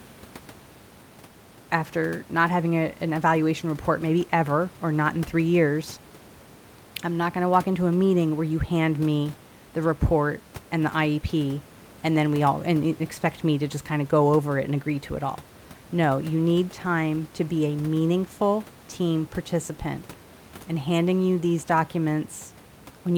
after not having a, an evaluation report, maybe ever, or not in three years. I'm not going to walk into a meeting where you hand me the report and the IEP, and then we all and expect me to just kind of go over it and agree to it all. No, you need time to be a meaningful team participant. And handing you these documents when